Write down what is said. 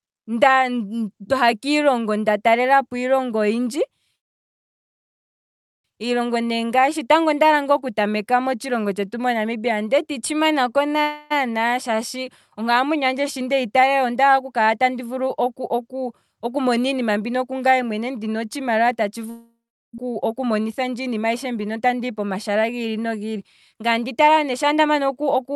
Ndaa, twaha nda talela po iilongo oyindji, iilongo ngaashi, tango ondaala ngaa oku tameka motshilongo tshetu namibia ndele tandi tshi manako naana, shaashi onkalamwenyo handje shi ndehi tala, ondehi taalela ondaala oku kala tandi vulu okumona iinima mbika ku ngaye mwene. ndina otshimaliwa tatshi vulu oku- oku monithandje iinima mbika tandi hi pomashala giili nogiili, ngaye andi tala ne, sha ndamana oku- oku-